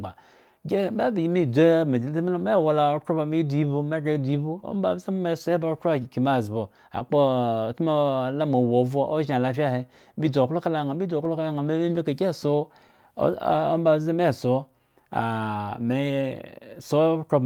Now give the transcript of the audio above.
egba gi me ba me dzu amajalisa milo, me wo la okhro ba me dzubhu me ghre yi dzu ibhu, ombaze mbo me kso ba okhro akyin mezbo akpo otmo la mo awuovhro ozhen alayfa ahe me ba dzu oklo kalaŋha me dzu oklo ka la ŋha mememe kahe gi kso, a ombaze me kso ahme kso okhro